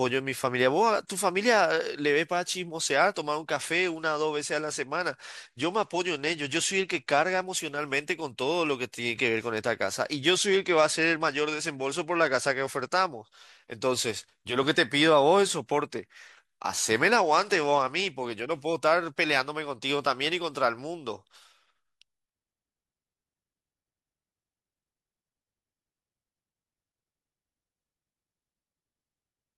apoyo en mi familia, vos, a tu familia eh, le ve para chismosear, tomar un café una o dos veces a la semana, yo me apoyo en ellos, yo soy el que carga emocionalmente con todo lo que tiene que ver con esta casa y yo soy el que va a hacer el mayor desembolso por la casa que ofertamos. Entonces, yo lo que te pido a vos es soporte. Haceme el aguante vos a mí, porque yo no puedo estar peleándome contigo también y contra el mundo.